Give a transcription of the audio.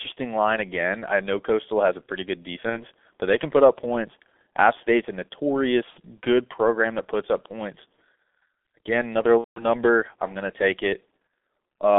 interesting line again. I know Coastal has a pretty good defense, but they can put up points. App State's a notorious good program that puts up points. Again, another number. I'm going to take it. Uh,